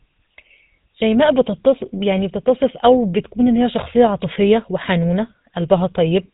شيماء بتتصف يعني بتتصف أو بتكون إن هي شخصية عاطفية وحنونة قلبها طيب